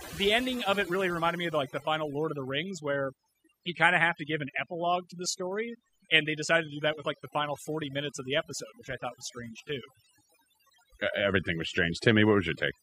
The ending of it really reminded me of like the final Lord of the Rings where you kind of have to give an epilogue to the story and they decided to do that with like the final 40 minutes of the episode, which I thought was strange too. Everything was strange. Timmy, what was your take?